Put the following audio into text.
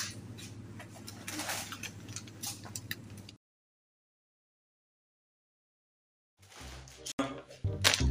Tiens.